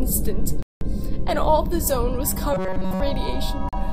instant, and all the zone was covered with radiation.